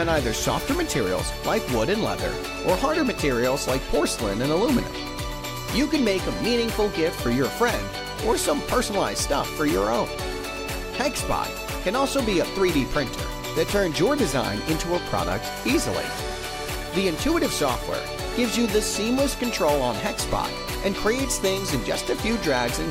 on either softer materials like wood and leather or harder materials like porcelain and aluminum. You can make a meaningful gift for your friend or some personalized stuff for your own. Hexbot can also be a 3D printer that turns your design into a product easily. The intuitive software gives you the seamless control on Hexbot and creates things in just a few drags and